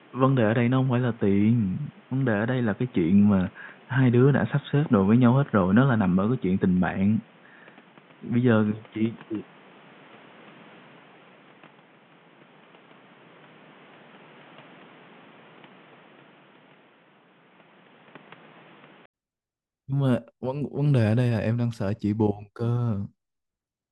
vấn đề ở đây nó không phải là tiền vấn đề ở đây là cái chuyện mà hai đứa đã sắp xếp đồ với nhau hết rồi nó là nằm ở cái chuyện tình bạn bây giờ chị chị- nhưng mà vấn vấn đề ở đây là em đang sợ chị buồn cơ